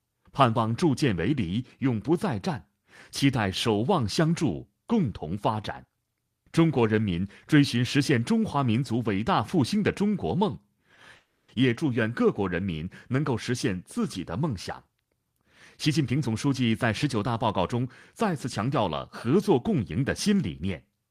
盼望铸剑为犁，永不再战；期待守望相助，共同发展。中国人民追寻实现中华民族伟大复兴的中国梦，也祝愿各国人民能够实现自己的梦想。习近平总书记在十九大报告中再次强调了合作共赢的新理念。